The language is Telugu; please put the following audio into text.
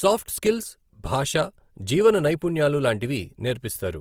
సాఫ్ట్ స్కిల్స్, భాష, జీవన నైపుణ్యాలు లాంటివి నేర్పిస్తారు .